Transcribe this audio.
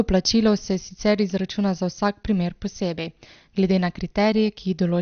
plačilo se sicer izračuna za vsak primer posebej, glede na kriterije, ki jih